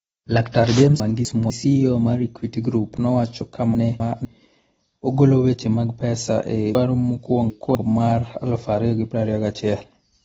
Laktar James Mwangi, CEO mar Equity Group nowacho kama ka ne ogolo weche mag pesa e kwaro mokwongo mar 2021.